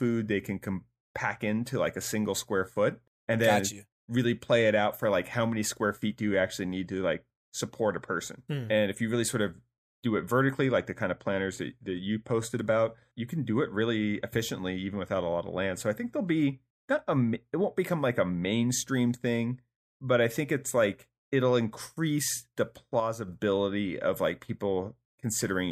food they can com- pack into like a single square foot, and then really play it out for like how many square feet do you actually need to like support a person. Mm. And if you really sort of do it vertically, like the kind of planners that, that you posted about, you can do it really efficiently even without a lot of land. So I think there'll be not a it won't become like a mainstream thing, but I think it's like it'll increase the plausibility of like people considering